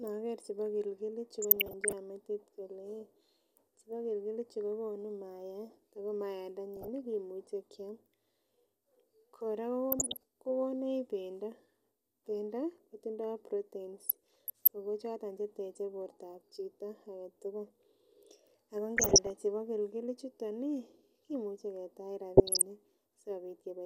inokere chebogilgil ichu konyonchon metit kole ih chebogilgil ichu kokonu maiyat ako maiyat ndenyin nii imuche kiam. Koraa ko konech pendo netindo proteins ako choton cheteche bortab chito agetukul ako nkialda chebogilgil ichuton nii kimuche ketach rabinik amenoishen